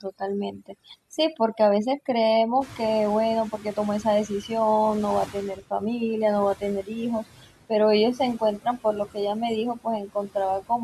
totalmente. Sí, porque a veces creemos que, bueno, porque tomó esa decisión, no va a tener familia, no va a tener hijos, pero ellos se encuentran, por lo que ella me dijo, pues encontraba